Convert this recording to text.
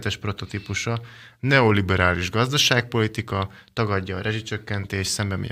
prototípusa, neoliberális gazdaságpolitika, tagadja a rezsicsökkentést, szembe megy